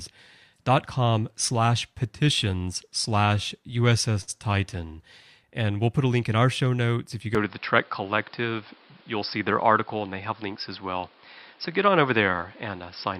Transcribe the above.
dot com slash petitions slash USS Titan. And we'll put a link in our show notes. If you go to the Trek Collective, you'll see their article and they have links as well. So get on over there and uh, sign up on